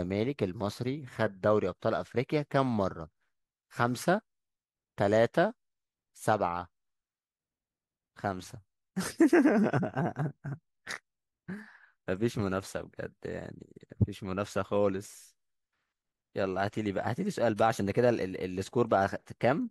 الزمالك المصري خد دوري ابطال افريقيا كم مرة خمسة ثلاثة سبعة خمسة مفيش منافسة بجد يعني مفيش منافسة خالص يلا هاتيلي بقى هاتيلي سؤال بقى عشان ده كده ال- ال- السكور بقى خ- كام